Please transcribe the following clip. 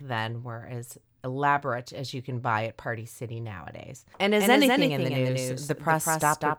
then were as elaborate as you can buy at Party City nowadays. And as anything in the news, the press stopped